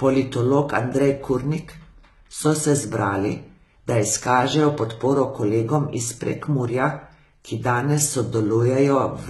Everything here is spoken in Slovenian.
politolog Andrej Kurnik, so se zbrali, da izkažejo podporo kolegom iz Prekmurja, ki danes sodelujejo